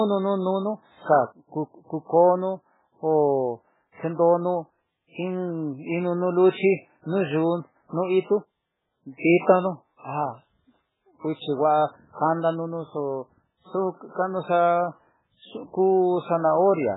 no nono, xa ku kono ko kendono iin iin nu nu no luxhi no yun no itu, itano há nguichi nguá xando xu kano xa'á, ku zanahoria